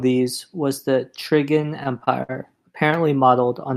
these was the Trigan Empire, apparently modelled on